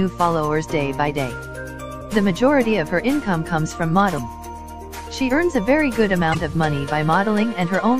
followers day by day. The majority of her income comes from modeling. She earns a very good amount of money by modeling and her